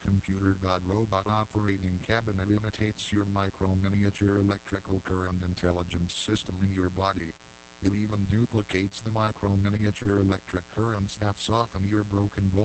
Computer God Robot Operating Cabinet imitates your micro-miniature electrical current intelligence system in your body. It even duplicates the micro-miniature electric currents that soften your broken